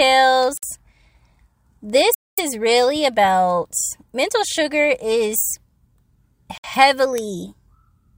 details. This is really about mental sugar is heavily